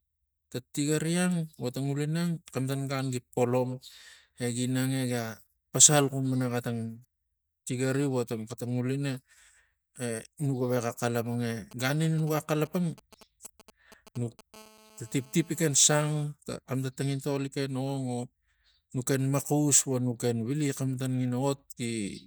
tigir ang vo ta ngulina ang xematan gan gi polom egi nang egia pasal xum pana xenang tigiri vo tax xeta ngulina e- e nuga vexa xalapang e gan ini nuga xalapang nuk ta tiptip iken sang ga xau tang tangintol gi ken org vo nuk ken maxu vo nuk ken vili xemmatan ngina ot gi- gi